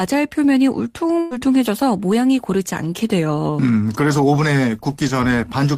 과자의 표면이 울퉁불퉁해져서 모양이 고르지 않게 돼요. 음, 그래서 오븐에 굽기 전에 반죽